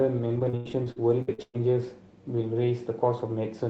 member nations worry the changes will raise the costs of medicine